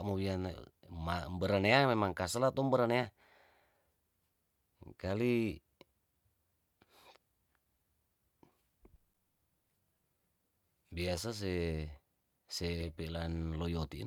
mowiana mberenea memang kaseletum mbere nea lengkali biasa se epelan loyot in